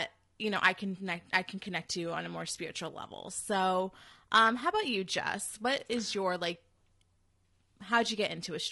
you know I can connect, I can connect to on a more spiritual level. So um, how about you, Jess? What is your like how'd you get into